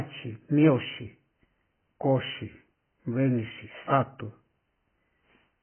matyi, mioxi, koxi, venixi, satu